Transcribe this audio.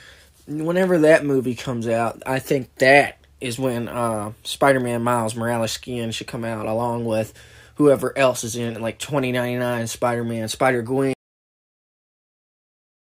whenever that movie comes out, I think that is when uh, Spider-Man Miles Morales skin should come out along with whoever else is in like 2099 Spider-Man, Spider-Gwen, skin,